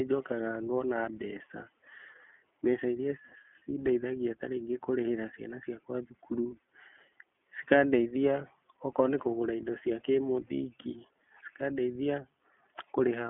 nĩnjokaga ngona mbeca, mbeca iria cindeithagia ta rĩngĩ kũrĩhĩra ciana ciakwa thukuru, cikandeithia okorwo nĩ kũgũra indo cia kĩmũthingi, cikandeithia kũrĩha